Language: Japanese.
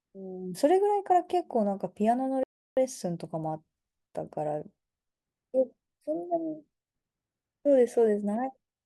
うん、それぐらいから結構なんかピアノのレッスンとかもあったから、えそんなに、そうです、そうです、長か